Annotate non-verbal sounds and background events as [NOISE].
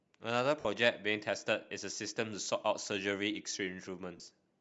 another project being tested is a system to sort out surgery [UNINTELLIGIBLE]